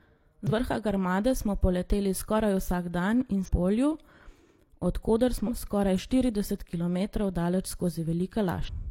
Z vrha Grmade smo poleteli skoraj vsak dan in Dobrepolju, od koder smo skoraj štirideset kilometrov daleč skozi Velike Lašče.